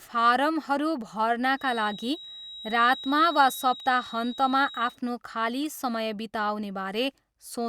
फारमहरू भर्नाका लागि रातमा वा सप्ताहन्तमा आफ्नो खाली समय बिताउने बारे